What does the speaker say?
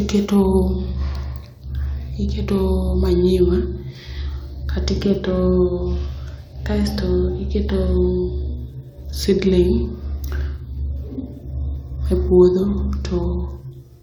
iketo, iketo manyiwa kata iketo, kasto iketo seedling e puodho too